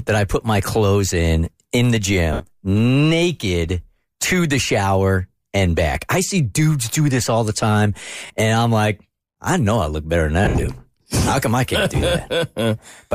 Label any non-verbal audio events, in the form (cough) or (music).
that I put my clothes in in the gym naked to the shower and back. I see dudes do this all the time, and I'm like, I know I look better than that dude. How come I can't do that? (laughs) but